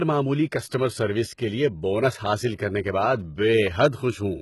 معمولی customer service کے لیے بونس حاصل کرنے کے بعد بے حد خوش ہوں۔